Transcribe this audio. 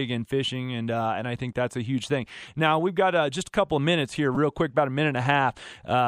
in fishing, and uh, and I think that's a huge thing. Now we've got uh, just a couple of minutes here, real quick, about a minute and a half uh,